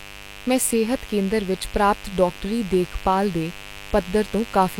ਮੈਂ ਸਿਹਤ ਕੇਂਦਰ ਵਿੱਚ ਪ੍ਰਾਪਤ ਡਾਕਟਰੀ ਦੇਖਭਾਲ ਦੇ ਪੱਧਰ ਤੋਂ ਕਾਫ਼ੀ